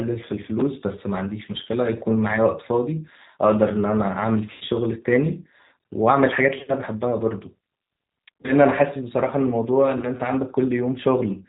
هقلل في الفلوس بس ما عنديش مشكلة يكون معايا وقت فاضي أقدر إن أنا أعمل فيه شغل تاني وأعمل الحاجات اللي أنا بحبها برضو لأن أنا حاسس بصراحة إن الموضوع إن أنت عندك كل يوم شغل